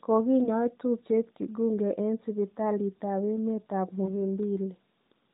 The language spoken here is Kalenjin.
Konginyoe tupchet Kingunge en sipitaliit ab emet ab Muhimbili.